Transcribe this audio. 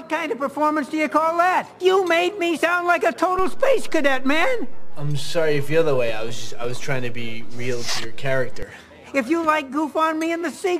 kind of performance do you call that? You made me sound like a total space cadet, man. I'm sorry if you're the way. I was just, I was trying to be real to your character. If you like goof on me in the